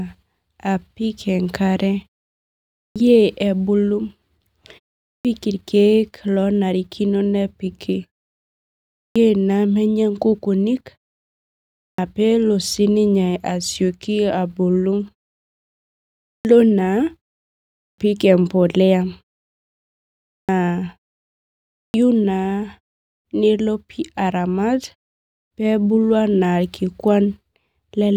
apik enkare peyie ebulu nipik irkiek onarikino nepiki peyie menya nkukunik pelo na sinye asioki abulu nilonna apik empolea keyieu na nilonaramat pepuku na airkikun lele